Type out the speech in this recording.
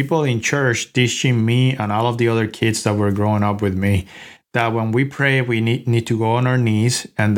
people in church teaching me and all of the other kids that were growing up with me that when we pray, we need, need to go on our knees and